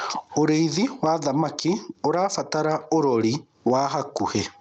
ũrĩithi wa thamakĩ ũrabatara urori wa hakuhi